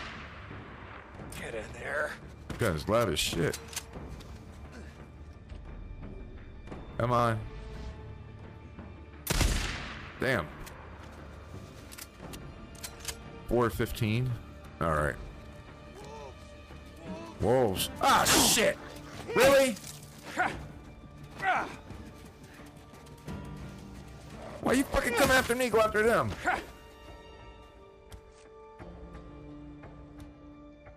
Get in there. Gun's loud as shit. Come on. Damn. 415. All right. Wolves. Ah, shit! Really? after me, go after them.